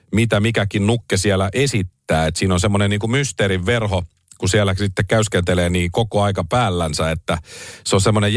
mitä mikäkin nukke siellä esittää. Et siinä on semmoinen niin mysteerin verho, kun siellä sitten käyskentelee niin koko aika päällänsä, että se on semmoinen